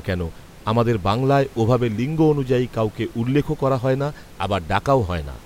কেন, আমাদের বাংলায় ওভাবে লিঙ্গ অনুযায়ী কাউকে উল্লেখও করা হয় না, আবার ডাকাও হয় না